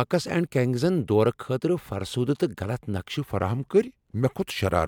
cocks and کنگزن دورٕ خٲطرٕ فرسودٕ تہٕ غلط نقشہٕ فراہم کٔرۍ، مےٚ كھوت شرارتھ